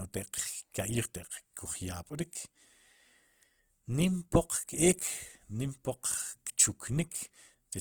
no'j te'q ka'yij te'q kuj yab'rik nim poq keek nim poq kchuknik,